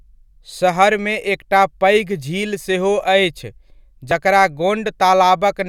शहरमे एकटा पैघ झील सेहो अछि जकरा गोण्ड तालाबक